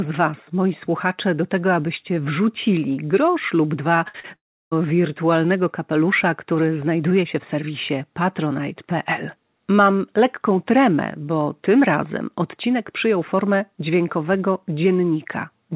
z Was, moi słuchacze, do tego, abyście wrzucili grosz lub dwa wirtualnego kapelusza, który znajduje się w serwisie patronite.pl. Mam lekką tremę, bo tym razem odcinek przyjął formę dźwiękowego dziennika.